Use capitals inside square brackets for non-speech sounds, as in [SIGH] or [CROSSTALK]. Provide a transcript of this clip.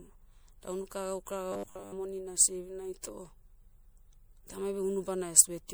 Da unuka gaukara gaukara moni na save nait o, taumai beh unubana [HESITATION] swetim